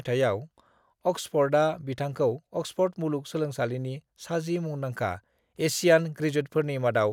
माइथायाव ऑक्सफोर्डआ बिथांखौ ऑक्सफोर्ड मुलुग सोलोंसालिनि साजि मुंदांखा एसियान ग्रेजुवेटफोरनि मादाव